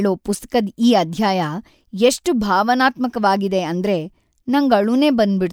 ಪುಸ್ತಕದ್ ಈ ಅಧ್ಯಾಯ ಎಷ್ಟ್ ಭಾವನಾತ್ಮಕ್ವಾಗಿದೆ ಅಂದ್ರೆ ನಂಗ್‌ ಅಳುನೇ ಬಂದ್ಬಿಡ್ತು.